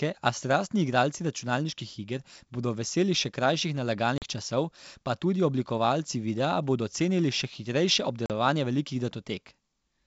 a strastni igralci računalniških iger bodo veseli še krajših nalagalnih časov pa tudi oblikovalci videa bodo cenili še hitrejše obdelovanje velikih datotek.